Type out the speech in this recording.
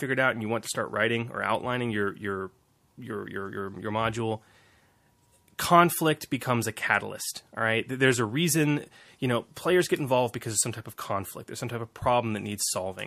figured out and you want to start writing or outlining your your your your your, your module, conflict becomes a catalyst. All right, there's a reason you know players get involved because of some type of conflict. There's some type of problem that needs solving,